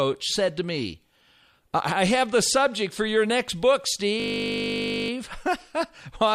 coach, said to me, I have the subject for your next book, Steve. well, I